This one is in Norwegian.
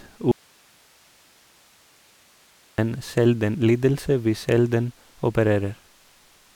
Ove en "sjelden lidelse vi sjelden opererer".